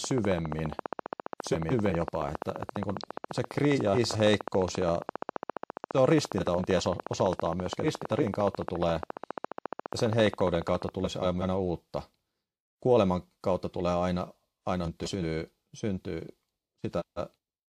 syvemmin, syvemmin jopa, että, että niin se kriisi ja heikkous ja se on ristin tietä osa, osaltaan myöskin, että ristin kautta tulee ja sen heikkouden kautta tulee myös aina uutta. Kuoleman kautta tulee aina, aina syntyy, syntyy sitä,